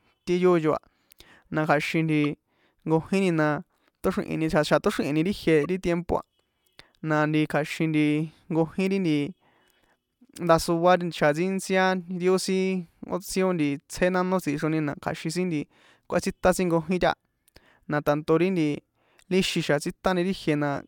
ti yóyo a na kja̱xin nti nkojíni na xa tóxrihi̱ni ri jie ri tiempo a na nti kja̱xin nti nkojín ri nti ndasoa xjan ntsíntsí a ri ó sin ó sin itsjé nánó tsixroni na kja̱xin sin kꞌuétsitan sin nkojín táha na tanto ri nti ri líxin xa̱ tsítani ri jiena